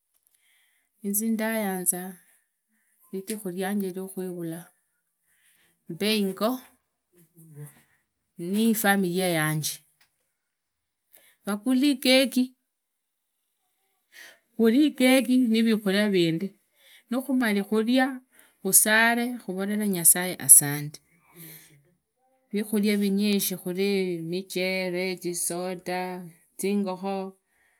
Inzi ndayanza nidhikhu vianje rikhulvulwa. mbe inyo nifamilia yanje. vugalile ikeki. muri inehi na vikhuria vindi. nikhumari khuria khusare khuvovere nyasaye asande. vikhuria vinyishi khuri micheree zisoda. zingokhoo.